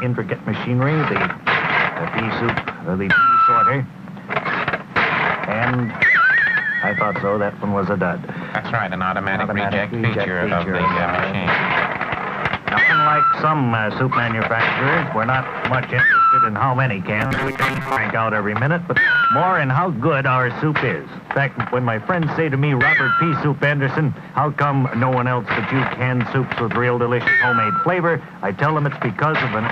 intricate machinery, the, the pea soup, uh, the pea sorter, and I thought so. That one was a dud. That's right, an automatic, automatic reject, reject, feature, feature of the uh, machine unlike some uh, soup manufacturers, we're not much interested in how many cans we can crank out every minute, but more in how good our soup is. In fact, when my friends say to me, Robert P. Soup Anderson, how come no one else but you can soups with real delicious homemade flavor, I tell them it's because of an